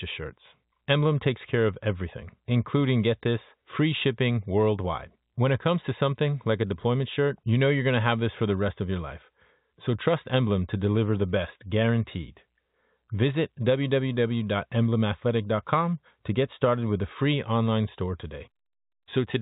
of shirts. Emblem takes care of everything, including, get this, free shipping worldwide. When it comes to something like a deployment shirt, you know you're going to have this for the rest of your life. So trust Emblem to deliver the best, guaranteed. Visit www.emblemathletic.com to get started with a free online store today. So,